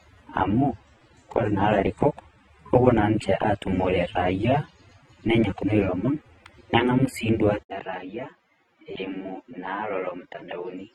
amu kore naa ilarikok, kepuo naa ninche aatumore raia nenyakunoi ilomon, neng'amu sii induaat eraia eimu naa lelo mutandaoni